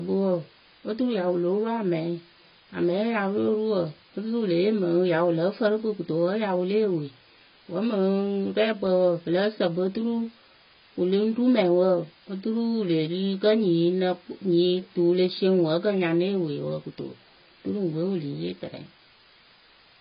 kpɨ wǝǝ oturu ya wɨ loo ru amɛŋyǝ amɛye wɨ hya wɨ lóo ru wǝǝ oturu wɨ lée mɨŋ ya wɨ lǝ́ǝ fǝrɨ kpɨ kɨto wǝ́ ya wɨ lée wee wǝ́ mɨŋ wɨrɛɛkpǝ wǝǝ pɨ lǝ́ǝ sǝ kpɨ oturu wɨ lɨŋ ru mɛŋwǝ oturu wɨ lee ri kǝ́ nyiyǝ nyii tuu le sie ŋwɨ ǝkǝ ya née wee wǝ kɨto oturu ŋ we wɨ lɨŋ yee tɨrɛ.